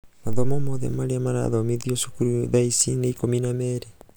mathomo mothe maria marathomithio cukuru tha ici nĩ ikũmi na merĩ.